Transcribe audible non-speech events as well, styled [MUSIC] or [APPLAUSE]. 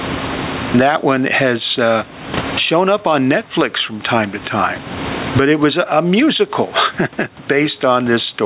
That one has uh, shown up on Netflix from time to time, but it was a, a musical [LAUGHS] based on this